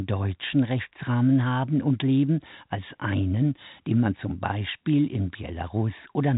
deutschen Rechtsrahmen haben und leben, als einen, dem man zum Beispiel in Belarus oder